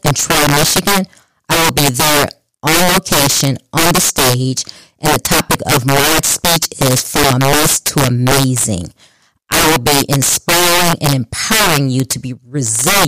in Troy, Michigan. I will be there on location, on the stage, and the topic of my speech is From a Mess to Amazing. I will be inspiring and empowering you to be resilient